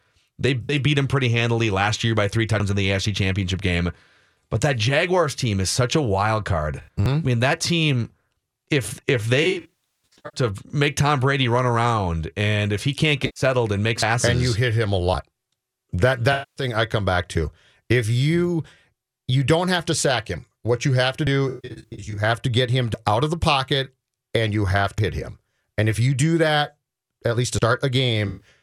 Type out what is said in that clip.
They they beat him pretty handily last year by three touchdowns in the AFC Championship game. But that Jaguars team is such a wild card. Mm-hmm. I mean, that team, if if they start to make Tom Brady run around, and if he can't get settled and make passes, and you hit him a lot, that that's thing I come back to. If you you don't have to sack him, what you have to do is is you have to get him to out of the pocket and you have hit him. And if you do that, at least to start a game,